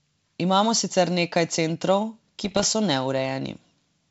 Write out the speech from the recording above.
Imamo sicer nekaj centrov, ki pa so neurejeni.